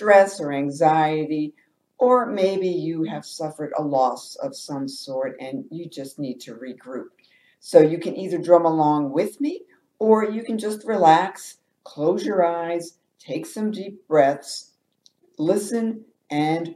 stress or anxiety, or maybe you have suffered a loss of some sort and you just need to regroup. So you can either drum along with me or you can just relax, close your eyes, Take some deep breaths, listen, and